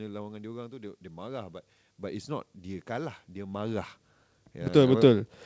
lawan dengan dia orang tu dia, dia marah but but it's not dia kalah dia marah. Ya, betul betul.